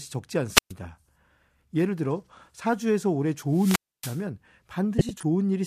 것이 적지 않습니다. 예를 들어 사주에서 올해 좋은 있다면 반드시 좋은 일이